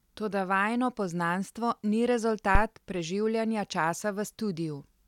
Toda vajino poznanstvo ni rezultat preživljanja časa v studiu.